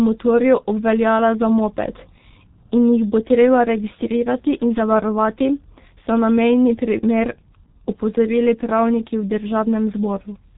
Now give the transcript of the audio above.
motorju obveljala za moped, in jih bo treba registrirati in zavarovati, so na mejni primer opozorili pravniki v državnem zboru.